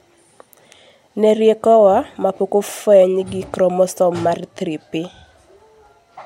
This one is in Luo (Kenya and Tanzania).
ne riekowa, mae pok ofeny gi kromosom mar 3p